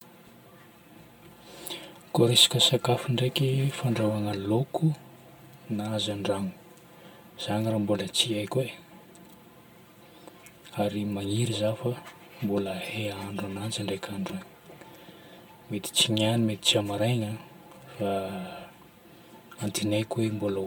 Koa resaka sakafo ndraiky, fandrahoagna laoko na hazandrano. Zagny rô mbôla tsy haiko e. Ary magniry zaho fô mbola hahandro ananjy ndraika andro any. Mety tsy niany mety tsy amaraigna fa antignaiko hoe mbola ho